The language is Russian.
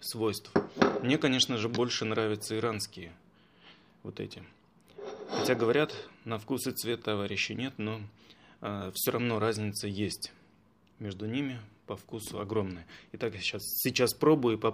свойств. Мне, конечно же, больше нравятся иранские. Вот эти. Хотя, говорят, на вкус и цвет товарищи нет, но э, а, все равно разница есть между ними по вкусу огромное. Итак, я сейчас, сейчас пробую и